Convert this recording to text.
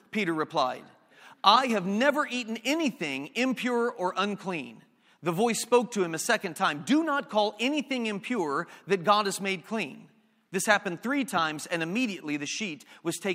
Peter replied. I have never eaten anything impure or unclean. The voice spoke to him a second time Do not call anything impure that God has made clean. This happened three times, and immediately the sheet was taken